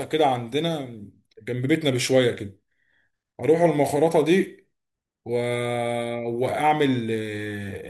كده عندنا جنب بيتنا بشويه كده اروح المخرطه دي و... واعمل آه،